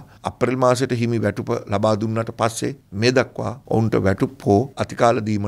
අප්‍රේල් මාසයට හිමි වැටුප ලබා දුන්නට පස්සේ මේ දක්වා ඔවුන්ට වැටුප් හෝ අතිකාල දීමනා